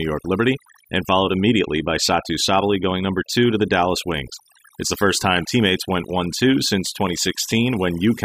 York Liberty, and followed immediately by Satou Sabally going number two to the Dallas Wings. It's the first time teammates went 1 2 since 2016 when UConn